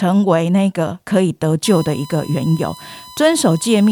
成为那个可以得救的一个缘由。遵守诫命